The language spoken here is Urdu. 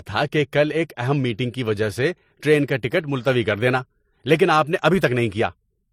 تھا کہ کل ایک اہم میٹنگ کی وجہ سے ٹرین کا ٹکٹ ملتوی کر دینا لیکن آپ نے ابھی تک نہیں کیا،